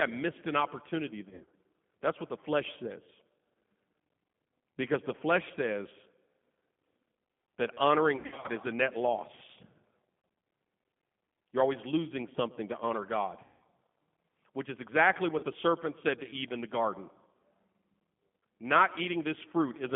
I missed an opportunity there. That's what the flesh says. Because the flesh says that honoring God is a net loss. You're always losing something to honor God, which is exactly what the serpent said to Eve in the garden. Not eating this fruit is a